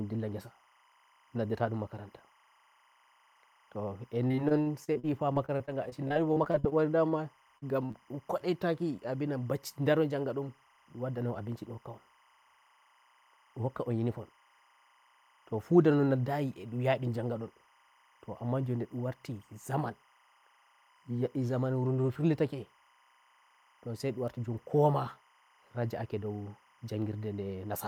ndilla ngesa ndun nadda ta ndun makarantato e ninnon ma sai ndi fa'a makaranta nga gan kodoitaki ndun abinanbacci ndaro njanga ndumndum wadda na on abinci ndun hokka onndun hokka on uniformto fuda non noddayi e ndun nyaha e ndun njanga ndonto amma njon ndum warti zaman zamanuru ndum firlitaketo sai ndun warti njon kowamaraja'ake dou njangir de